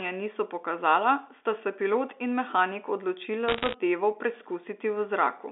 niso pokazala, sta se pilot in mehanik odločila zadevo preskusiti v zraku.